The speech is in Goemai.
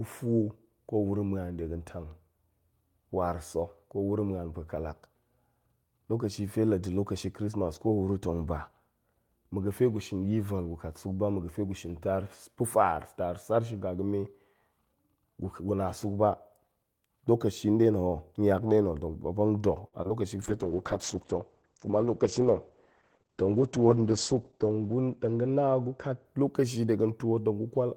fuu, kowuro ma̱an de ga̱n tang waar sa̱, kowuro ma̱an pa̱ kalak. lokashi fe laga̱ lokashi ƙrismas kowuro tong ba, ma̱ ga̱fe gu shin yi vel gu kat suk ba, ma̱ ga̱ fe gu shin taar s pa̱faar, taar sar shiƙaga̱me ga̱, gu na suk ba, lokashi nɗe no ho, niak nɗe no, muop tong da̱, alokachi ga̱fe tong gu kat suk ta̱, kuma lokashi nna̱, tong gu twot nda̱ suk, tong gu, tong ga̱ na gu kat lokashi de ga̱n twot, tong gu kwal